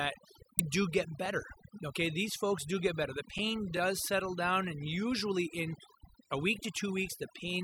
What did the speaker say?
that do get better. Okay, these folks do get better. The pain does settle down, and usually in a week to two weeks, the pain